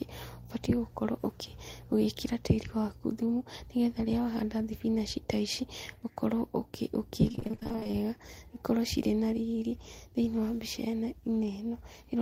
ũbatiĩ gũkorwo ũgĩkĩra tĩri waku thumu, nĩgetha rĩrĩa wahanda thibinanji ta ici, ũkorwo ũkĩgetha wega, cikorwo cirĩ riri. Thĩiniĩ wa mbica-inĩ ĩno